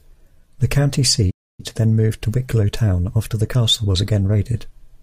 The county seat then moved to Wicklow town after the castle was again raided.